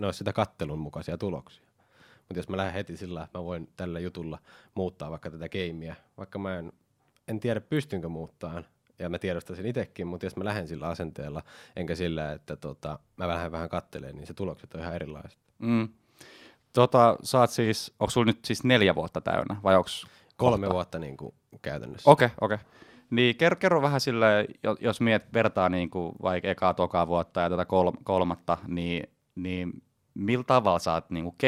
ne olisi sitä kattelun mukaisia tuloksia. Mutta jos mä lähden heti sillä että mä voin tällä jutulla muuttaa vaikka tätä keimiä, vaikka mä en, en tiedä pystynkö muuttaan, ja mä tiedostaisin sen itsekin, mutta jos mä lähden sillä asenteella, enkä sillä, että tota, mä lähden vähän katteleen, niin se tulokset on ihan erilaiset. Mm. Tota, saat siis, onko sulla nyt siis neljä vuotta täynnä, vai onko Kolme kohta. vuotta niin kuin käytännössä. Okei, okay, okei. Okay. Niin kerro, kerro vähän sille, jos miet vertaa niin kuin vaikka ekaa, tokaa vuotta ja tätä kol, kolmatta, niin, niin millä tavalla sä oot niin kuin